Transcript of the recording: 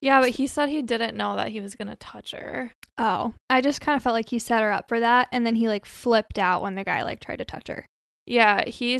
Yeah, but he said he didn't know that he was going to touch her. Oh. I just kind of felt like he set her up for that and then he like flipped out when the guy like tried to touch her. Yeah, he